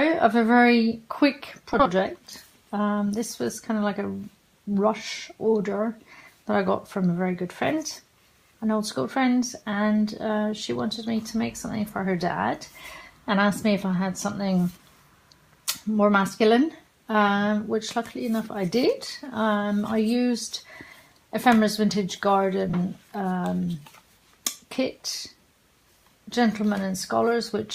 of a very quick project. Um, this was kind of like a rush order that I got from a very good friend, an old school friend, and uh, she wanted me to make something for her dad and asked me if I had something more masculine, um, which luckily enough I did. Um, I used Ephemera's Vintage Garden um, kit, Gentlemen and Scholars, which